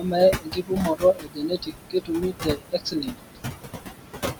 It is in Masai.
Amaa, enkipimoto e genetic ketumi te X linked